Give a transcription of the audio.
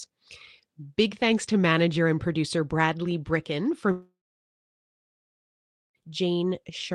Big thanks to manager and producer Bradley Bricken for Jane